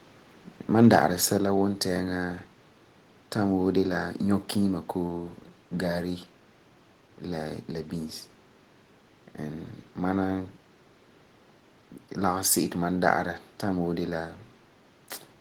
Ma da'arɛ sɛla wuntɛɛŋa time woo de la nyukiima koo la gari la beans and mam na lagesebo ti ba da'ara time woo de la